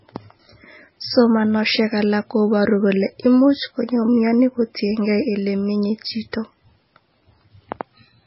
Somanosiek alak koboru kole imuch konyo myoni kotiengei ele menye chito